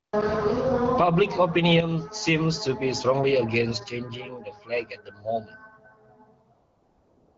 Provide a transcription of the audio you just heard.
Public opinion seems to be strongly against changing the flag at the moment.